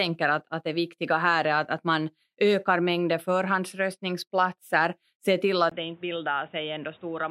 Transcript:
tänker att, att är viktiga här är att, att man ökar mängden förhandsröstningsplatser se till att det inte bildar sig ändå stora